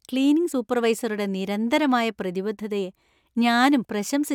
Cleaning സൂപ്പർവൈസറുടെ നിരന്തരമായ പ്രതിബദ്ധതയെ ഞാനും പ്രശംസിച്ചു.